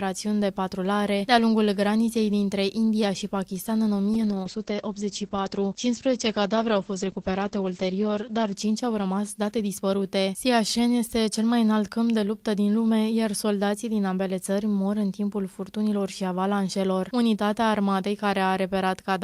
operațiuni de patrulare de-a lungul graniței dintre India și Pakistan în 1984. 15 cadavre au fost recuperate ulterior, dar 5 au rămas date dispărute. Siachen este cel mai înalt câmp de luptă din lume, iar soldații din ambele țări mor în timpul furtunilor și avalanșelor. Unitatea armatei care a reperat